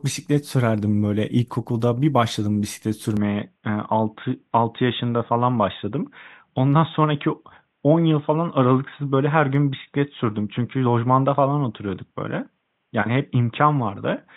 bisiklet sürerdim böyle ilkokulda bir başladım bisiklet sürmeye Ee, altı 6 yaşında falan başladım. Ondan sonraki 10 yıl falan aralıksız böyle her gün bisiklet sürdüm. Çünkü lojmanda falan oturuyorduk böyle. Yani hep imkan vardı.